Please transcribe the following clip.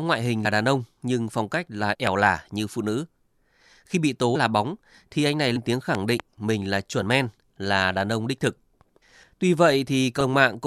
ngoại hình là đàn ông nhưng phong cách là ẻo lả như phụ nữ. Khi bị tố là bóng thì anh này lên tiếng khẳng định mình là chuẩn men, là đàn ông đích thực. Tuy vậy thì cộng đồng mạng